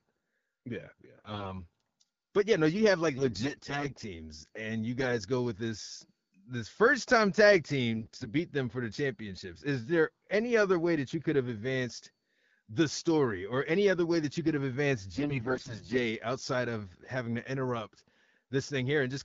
Yeah, yeah. Um, but yeah, no, you have like legit tag teams, and you guys go with this this first time tag team to beat them for the championships. Is there any other way that you could have advanced the story, or any other way that you could have advanced Jimmy versus Jey outside of having to interrupt this thing here and just